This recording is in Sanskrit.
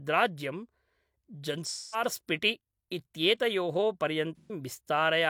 तद्राज्यं ज़ंस्कार् स्पिटि इत्येतयोः पर्यन्तं विस्तारयामास